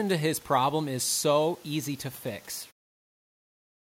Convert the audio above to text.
to his problem is so easy to fix, right? I can see it